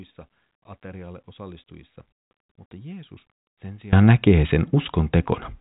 muissa aterialle osallistujissa, mutta Jeesus sen sijaan näkee sen uskon tekona.